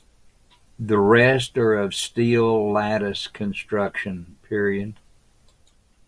The rest are of steel lattice construction.